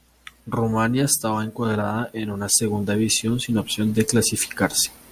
Rumanía estaba encuadrada en una segunda división, sin opción de clasificarse.